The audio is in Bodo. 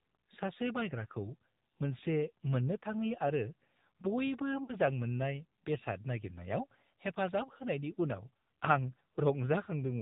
सासे बायग्राखौ मोनसे मोन्नो थाङै आरो बयबो मोजां मोननाय बेसाद नागिरनायाव हेफाजाब होनायनि उनाव, आं रंजाखांदोंमोन।